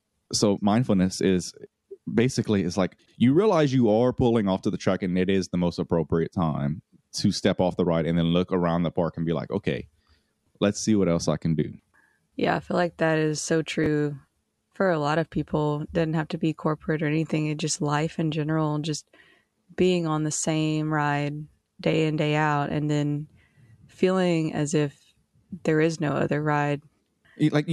So mindfulness is basically it's like you realize you are pulling off to the track and it is the most appropriate time to step off the ride and then look around the park and be like, okay, let's see what else I can do. Yeah, I feel like that is so true for a lot of people. doesn't have to be corporate or anything, it just life in general, just being on the same ride day in, day out, and then feeling as if there is no other ride like